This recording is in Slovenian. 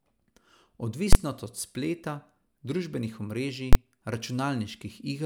Odvisnost od spleta, družbenih omrežij, računalniških